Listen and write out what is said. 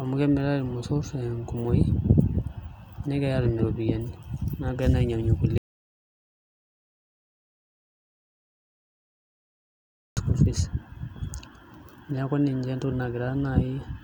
amu kemiritae irmosorr tenkumooii negira atum iropiyani naa ninche ninyangu kulie sukuul fees neeku ninche naaji entoki nagira